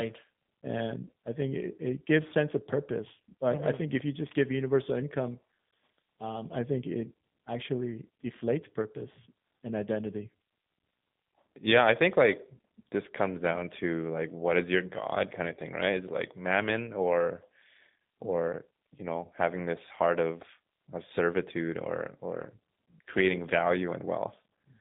Right. And I think it, it gives sense of purpose. But mm-hmm. I think if you just give universal income, um, I think it actually deflates purpose and identity. Yeah, I think like this comes down to like what is your god kind of thing, right? Is like mammon or or you know having this heart of of servitude or or creating value and wealth.